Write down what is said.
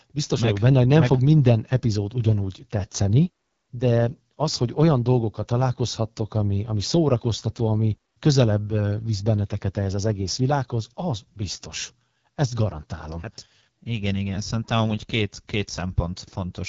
biztos meg, vagyok benne, hogy nem meg... fog minden epizód ugyanúgy tetszeni, de az, hogy olyan dolgokkal találkozhattok, ami, ami szórakoztató, ami közelebb visz benneteket ehhez az egész világhoz, az biztos. Ezt garantálom. Hát igen, igen, szerintem amúgy két, két szempont fontos